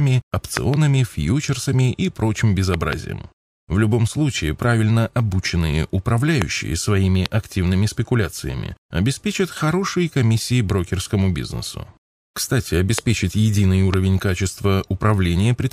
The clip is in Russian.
опционами, фьючерсами и прочим безобразием. В любом случае, правильно обученные управляющие своими активными спекуляциями обеспечат хорошие комиссии брокерскому бизнесу. Кстати, обеспечить единый уровень качества управления при